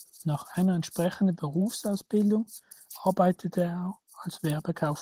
Nach einer entsprechenden Berufsausbildung arbeitete er als Werbekaufmann.